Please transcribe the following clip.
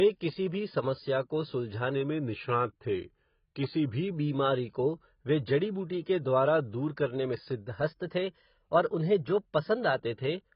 वे किसी भी समस्या को, सुलझाने में, निष्णात थे, किसी भी बीमारी को वे, जड़ीबूटी के द्वारा, दूर करने में सिद्ध हस्त थे, और उन्हें जो पसंद आते थे,